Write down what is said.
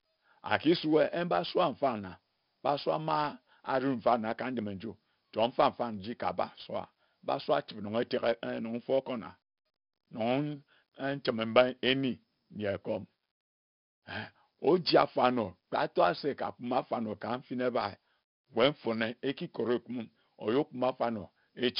aki sue embasva mfana basua ama aru mfana ka njimi nju chong mfa mfa nji ka basua, basua a chibi mmone eteke enonge mfor kornar, chong njimi mba eni nyi ekom oji afanor kpe atonor se ka kumi afanor echinghi